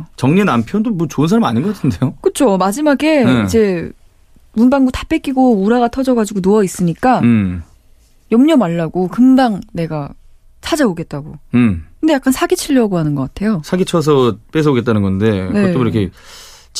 정리 남편도 뭐 좋은 사람 아닌 것 같은데요? 그렇죠. 마지막에 네. 이제 문방구 다 뺏기고 우라가 터져가지고 누워 있으니까 음. 염려 말라고 금방 내가 찾아오겠다고. 음. 근데 약간 사기치려고 하는 것 같아요. 사기쳐서 뺏어오겠다는 건데 네. 그것도 이렇게